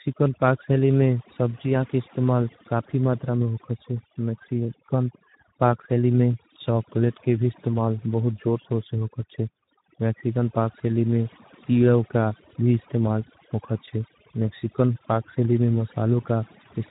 मेक्सिकन पाक्सेली में सबजियां के इस्तमाल काफी मात्रा में होगाच्छे। मेक्सिकन पाक्सेली में चौकलेट के भी इस्तमाल बहुत जोर सोर से होगाच्छे। मेक्सिकन पाक्सेली में कीलव का भी इस्तमाल होगाच्छे। मेक्सिकन पाक्सेली में मसालो का